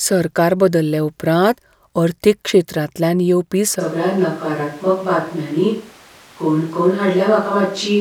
सरकार बदल्ले उपरांत अर्थीक क्षेत्रांतल्यान येवपी सगळ्या नकारात्मक बातम्यांनी कणकण हाडल्या म्हाका मातशी.